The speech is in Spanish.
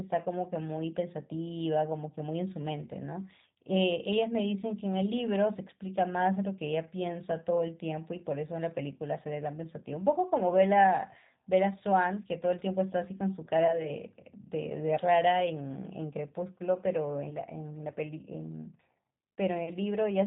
está como que muy pensativa, como que muy en su mente, ¿no? eh, ellas me dicen que en el libro se explica más de lo que ella piensa todo el tiempo y por eso en la película sale tan pensativa. Un poco como Bella, Bella Swan, que todo el tiempo está así con su cara de, de, de rara en, en Crepúsculo, pero en la, en la peli, en- pero en el libro ya